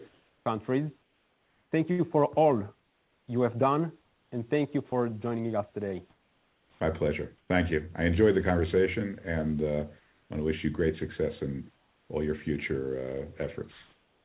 countries. Thank you for all you have done, and thank you for joining us today. My pleasure. Thank you. I enjoyed the conversation and uh, want to wish you great success in all your future uh, efforts.